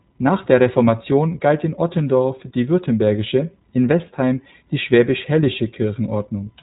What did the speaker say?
Nach der Reformation galt in Ottendorf die württembergische, in Westheim die Schwäbisch-Hällische Kirchenordnung.